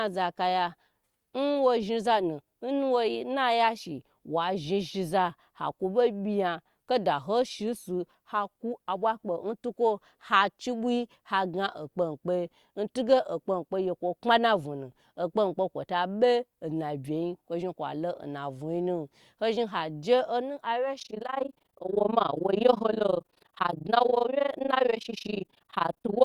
zakaya nwo zho zanu nnayashi wa zhishiza haka bo biya kada hoshi nsu haku abwa kpe ntukwo hachi bwii haga hokpe mi kpe ntige hokpe mi kpe gye kwo kpe na vunu okpemi kpe kwota be na bye yin kwo kwalo navuyina ho zhn haje onu hauy shilai how omce woye holo dna wo wye nnawye shishi hat